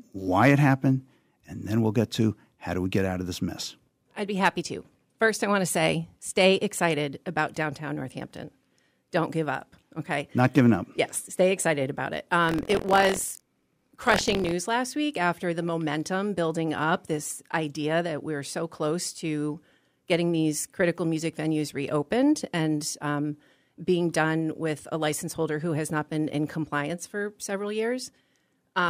why it happened. And then we'll get to how do we get out of this mess? I'd be happy to. First, I want to say stay excited about downtown Northampton. Don't give up. Okay. Not giving up. Yes. Stay excited about it. Um, it was crushing news last week after the momentum building up, this idea that we're so close to getting these critical music venues reopened and um, being done with a license holder who has not been in compliance for several years.